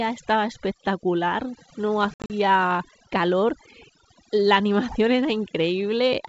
estaba espectacular, no hacía calor la animación era increíble.